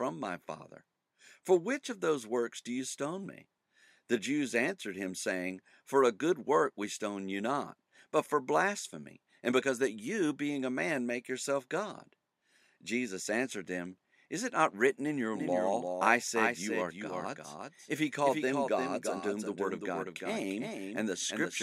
from my Father. For which of those works do you stone me? The Jews answered him, saying, For a good work we stone you not, but for blasphemy, and because that you, being a man, make yourself God. Jesus answered them, Is it not written in your law, I said you are gods? If he called them gods unto whom the word of God came, and the scripture